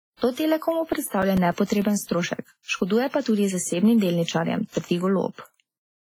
To Telekomu predstavlja nepotreben strošek, škoduje pa tudi zasebnim delničarjem, trdi Golob.